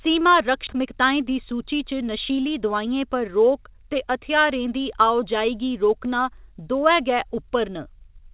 सीमा रक्षक प्राथमिकताएं दी सूची च नशीली दोआइयें पर रोक ते हथ्यारें दी आओ जाई गी रोकना दोऐ गै उप्पर न।